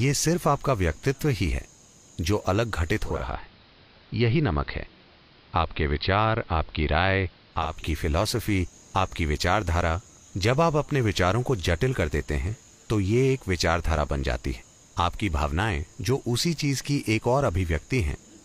ये सिर्फ आपका व्यक्तित्व ही है जो अलग घटित हो रहा है यही नमक है आपके विचार आपकी राय आपकी फिलॉसफी आपकी विचारधारा जब आप अपने विचारों को जटिल कर देते हैं तो ये एक विचारधारा बन जाती है आपकी भावनाएं जो उसी चीज़ की एक और अभिव्यक्ति हैं